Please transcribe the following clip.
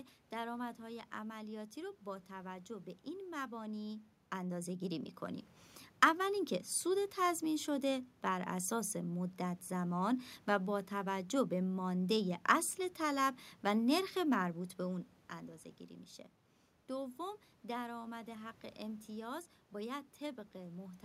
درآمدهای عملیاتی رو با توجه به این مبانی اندازه گیری می کنیم. اول اینکه سود تضمین شده بر اساس مدت زمان و با توجه به مانده اصل طلب و نرخ مربوط به اون اندازه گیری میشه. دوم درآمد حق امتیاز باید طبق محتوای